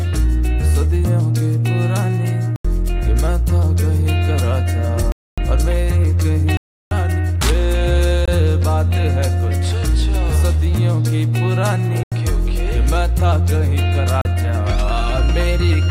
सदियों पुरानी क्योंकि मैं था कहीं कराचा और मेरी